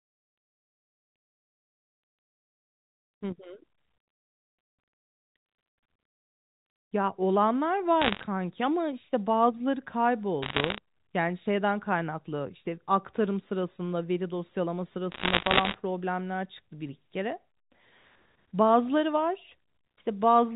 Ya olanlar var kanki ama işte bazıları kayboldu. Yani şeyden kaynaklı işte aktarım sırasında, veri dosyalama sırasında falan problemler çıktı bir iki kere. Bazıları var. İşte bazıları